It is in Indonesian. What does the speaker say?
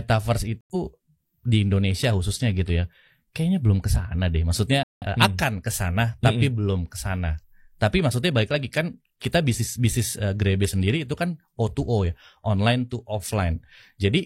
metaverse itu di Indonesia khususnya gitu ya kayaknya belum kesana deh maksudnya uh, hmm. akan kesana tapi hmm. belum kesana tapi maksudnya balik lagi kan kita bisnis bisnis uh, Grebe sendiri itu kan O2O ya, online to offline. Jadi